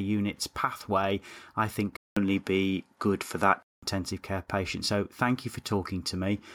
unit's pathway, I think can only be good for that intensive care patient. So thank you for talking to me.